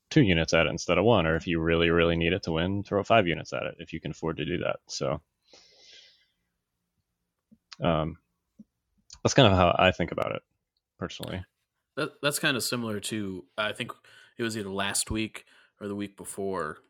two units at it instead of one, or if you really, really need it to win, throw five units at it if you can afford to do that. So um, that's kind of how I think about it personally. That, that's kind of similar to I think it was either last week or the week before,